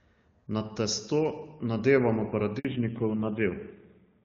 Na testo nadevamo paradižnikov nadev.